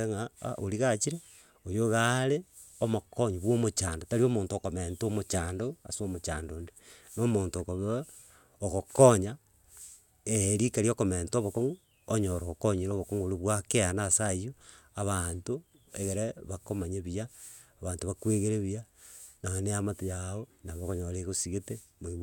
ng'a ah oria gachire, oyo gaare omokonyi bwa omochando, tari omonto okomenta omochando ase omochando onde, na omonto okoba, ogokonya, rika ria okomenta obokong'u, onyora okonyire obokong'u bori bwakea na ase aywo, abanto egere bakomanye buya abanto bakoegere buya, naende eamate yago, nabo okonyora egosigete,